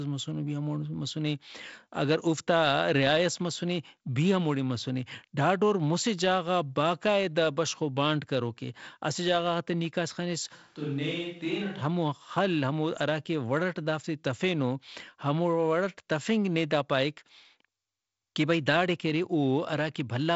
ئس مسنے بھی ہموڑے مسنے اگر اوفتا رعایہ ئس مسنے بھی ہموڑے مسنے۔ ڈھاڈور مسہ جاگہ غا باقاعدہ بشخوک بانٹ کروکے۔ اسہ جاگہ غاتہ نی کاس خنس تو نے تینٹ ہمو خل ہمو ہراکہ وڑٹ دافتے تفینو ہمو وڑٹ تفنگ نے دا پائک کہ بھئی داڑے کہ ارے اوہراکہ بھلا